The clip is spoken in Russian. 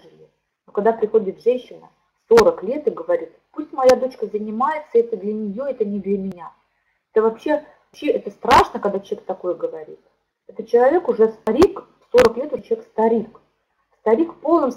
лет. Но когда приходит женщина 40 лет и говорит, пусть моя дочка занимается, это для нее, это не для меня. Это вообще Вообще это страшно, когда человек такое говорит. Это человек уже старик, в 40 лет уже человек старик. Старик в полном